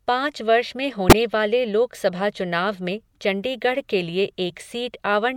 पाँच वर्ष में होने वाले लोकसभा चुनाव में चंडीगढ़ के लिए एक सीट आवंटित